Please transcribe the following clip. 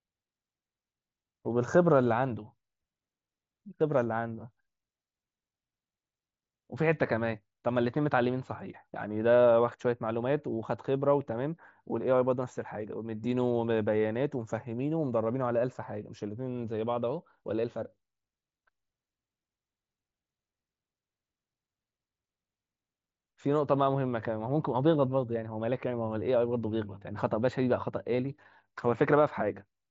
وبالخبرة اللي عنده الخبرة اللي عنده وفي حته كمان طب ما الاتنين متعلمين صحيح يعني ده واخد شويه معلومات وخد خبره وتمام والاي اي برضه نفس الحاجه ومدينه بيانات ومفهمينه ومدربينه على الف حاجه مش الاتنين زي بعض اهو ولا ايه الفرق في نقطه بقى مهمه كمان ما هو ممكن هو بيغلط برضه يعني هو ملاك يعني ما هو الاي اي برضه بيغلط يعني خطا بشري بقى خطا آلي هو الفكره بقى في حاجه